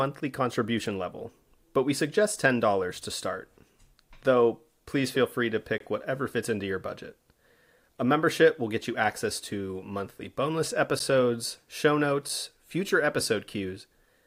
monthly contribution level, but we suggest $10 to start. Though, please feel free to pick whatever fits into your budget. A membership will get you access to monthly boneless episodes, show notes, future episode cues,